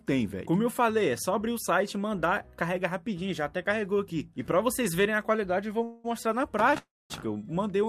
tem, velho. Como eu falei, é só abrir o site e mandar, carrega rapidinho, já até carregou aqui. E pra vocês verem a qualidade, eu vou mostrar na prática. Eu mandei